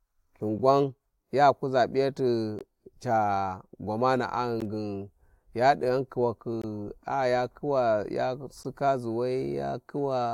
lthim gwan ya kuza p`yati ca gwamanaa ghingi ya wakhi a-a ya sika zuuwa ya kuwa